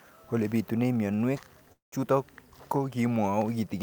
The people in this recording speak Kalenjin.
Ole pitune mionwek chutok ko kimwau kitig'�n